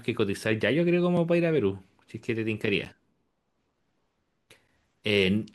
que cotizar ya, yo creo, como para ir a Perú, si es que te tincaría. En-